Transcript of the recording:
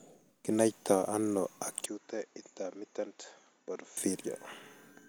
Kinaitano acute intermittent porphyria ?